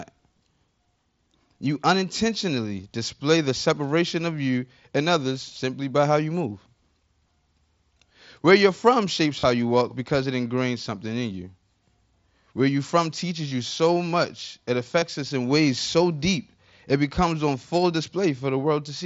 you unintentionally display the separation of you and others simply by how you move. Where you're from shapes how you walk because it ingrains something in you. Where you're from teaches you so much, it affects us in ways so deep, it becomes on full display for the world to